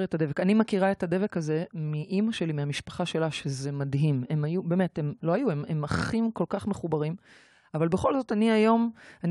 את הדבק. אני מכירה את הדבק הזה מאימא שלי, מהמשפחה שלה, שזה מדהים. הם היו, באמת, הם לא היו, הם, הם אחים כל כך מחוברים. אבל בכל זאת, אני היום, אני